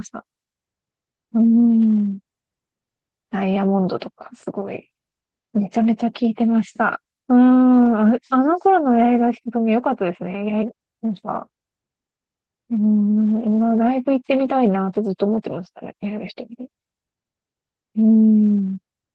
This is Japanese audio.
した。うん。ダイヤモンドとか、すごい。めちゃめちゃ聞いてました。うーん、あ、あの頃の八重樫ひとみ良かったですね。やい、なんか、うーん、今ライブ行ってみたいなってずっと思ってましたね。八重樫ひとみ。うーん、